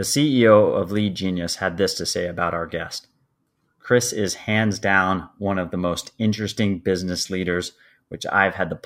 CEO of Lead Genius had this to say about our guest Chris is hands down one of the most interesting business leaders which I've had the